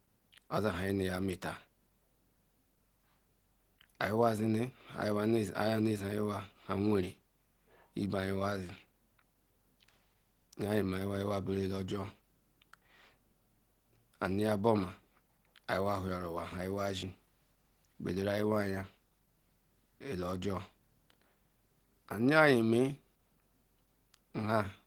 ozi nha ayinuyamate ayilea zeame ayiwa zeana were ha ibeayiwa zi nuya nip awa baru ele ofor nu ya bu oma ha ayiwa whuya ru owa bu ayiwa zie belera ayiwa aye ojor nu ga ye me nha